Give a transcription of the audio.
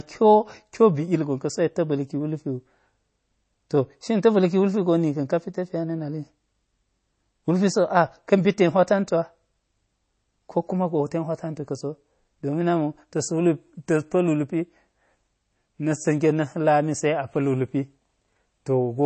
ki wo, ki wo ba̱ ilgon ka̱so yek ta̱ ba̱lki wulpi wu to shin ta balki wulpi go ni ka̱n ka pi tafiya na̱ naliyi, wulpisi wo a ka̱ mbi ten hwa tantu'a, ko kuma go ten hwa tantu ka̱so, domin namiwo tas wul, ta̱s pa̱l wulpi, na̱sa̱ nge na̱ sa̱ lami se a pa̱l wulpi, to go